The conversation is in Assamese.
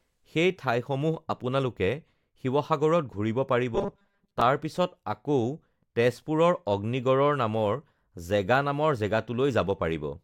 সেই ঠাইসমূহ আপোনালোকে শিৱসাগৰত ঘূৰিব পাৰিব তাৰ পিছত আকৌ তেজপুৰৰ অগ্নিগড়ৰ নামৰ জেগা নামৰ জেগাটোলৈ যাব পাৰিব